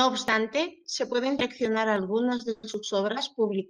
obstante, se pueden seleccionar algunas de sus obras publicadas